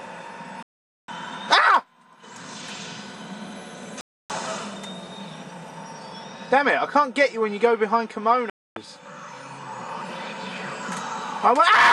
Damn it, I can't get you when you go behind kimonos. I went, ah!